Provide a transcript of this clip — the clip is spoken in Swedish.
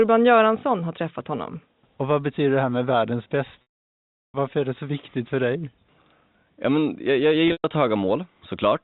Urban Göransson har träffat honom. Och vad betyder det här med världens bästa? Varför är det så viktigt för dig? Ja, men jag, jag gillar att ha höga mål såklart,